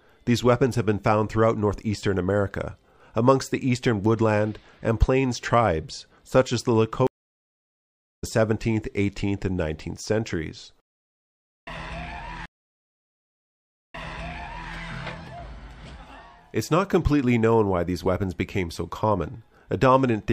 These weapons have been found throughout northeastern America, amongst the eastern woodland and plains tribes, such as the Lakota, 17th, 18th, and 19th centuries. It's not completely known why these weapons became so common. A dominant